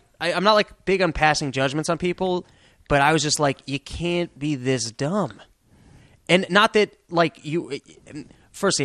I, I'm not like big on passing judgments on people, but I was just like, you can't be this dumb. And not that like you, firstly,